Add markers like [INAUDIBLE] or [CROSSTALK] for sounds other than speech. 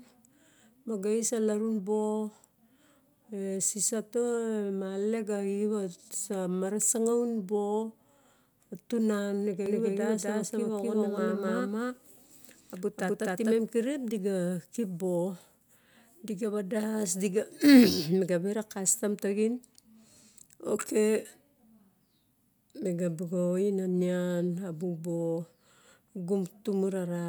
mega gius a larun boo, seusa to malelega giap a mara sugon boo tuna a. Na ga giup a dias rawa kip a xogona mama. A bub tata team kirip di ga bip boo gim ga vadas diga [NOISE] me ga vara kastam tagim. Ok megabu oxim a nina, a bu boo gum tomar a